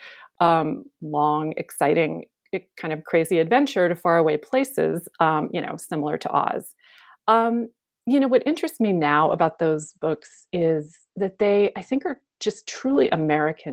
um, long, exciting, eh, kind of crazy adventure to faraway places, um, you know, similar to Oz you know what interests me now about those books is that they i think are just truly American